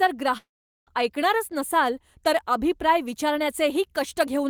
जर ग्राहकाचं ऐकणारच नसाल तर अभिप्राय विचारण्याचेही कष्ट घेऊ